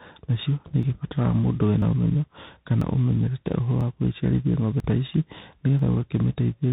nacio nĩ igĩbataraga mũndũ wĩna ũmenyo kana ũmenyerete ũhoro wa gũgĩciarithia ng'ombe ta ici nĩgetha ũgakĩmĩteithĩrĩria